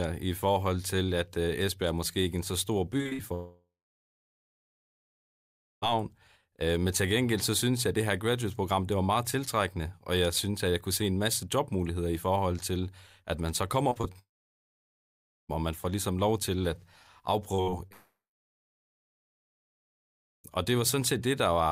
i forhold til, at øh, Esbjerg måske ikke en så stor by i forhold København. Øh, men til gengæld så synes jeg, at det her graduate-program, det var meget tiltrækkende, og jeg synes, at jeg kunne se en masse jobmuligheder i forhold til, at man så kommer på og man får ligesom lov til at afprøve og det var sådan set det, der